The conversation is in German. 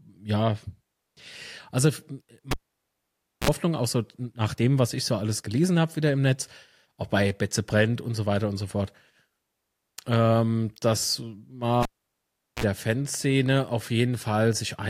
ja. Also, man Hoffnung, auch so nach dem, was ich so alles gelesen habe, wieder im Netz, auch bei Betze Brennt und so weiter und so fort, ähm, dass man der Fanszene auf jeden Fall sich